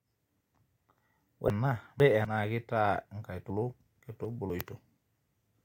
ore ena naa keitaa inkaitubulu ketoito